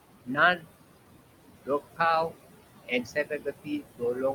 Naan Dhokla and Spaghetti Bolognese